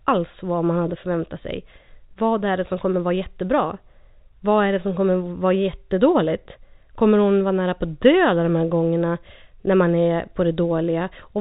alls vad man hade förväntat sig. Vad är det som kommer vara jättebra? Vad är det som kommer vara jättedåligt? Kommer hon vara nära på att de här gångerna när man är på det dåliga? Och